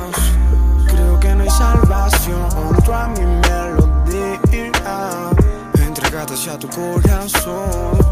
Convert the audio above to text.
Creo que no hay salvación. Tú a mi melodía entregada hacia tu corazón